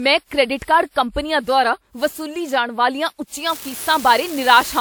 ਮੈਂ credit card ਕੰਪਨੀਆਂ ਦੁਆਰਾ ਵਸੂਲੀ ਜਾਣ ਵਾਲੀਆਂ ਉੱਚੀਆਂ ਫ਼ੀਸਾਂ ਬਾਰੇ ਨਿਰਾਸ਼